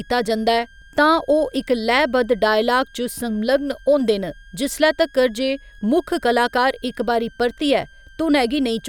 कीता जंदा ऐ, तां ओह्‌‌ इक लैऽ बद्ध डायलाग च संलग्न होंदे न जिसलै तक्कर जे मुक्ख कलाकार इक बारी परतियै धुनै गी नेईं